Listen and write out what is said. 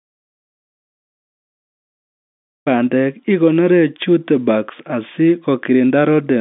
bandek ikonore jute bags asi kokirinda rodents